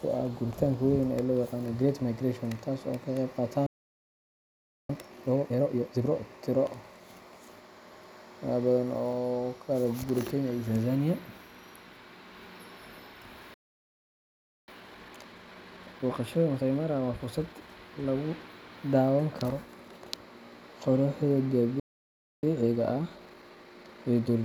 ku ah guuritaanka weyn ee loo yaqaan Great Migration, taas oo ay ka qayb qaataan dhoobo, deero iyo zebro tiro badan oo u kala guura Kenya iyo Tanzania. Booqashada Maasai Mara waa fursad lagu daawan karo quruxda dabiiciga ah iyo